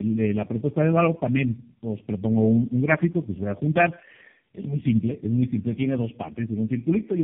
de, la propuesta de valor también os propongo un gráfico que os voy a adjuntar. Es muy simple, es muy simple, tiene dos partes, tiene un circulito y